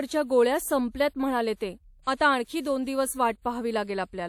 गोळ्या संपल्यात म्हणाले ते. आता आणखी दोन दिवस वाट पाहावी लागेल आपल्याला.